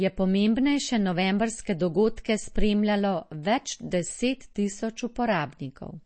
je pomembnejše novembrske dogodke spremljalo več deset tisoč uporabnikov.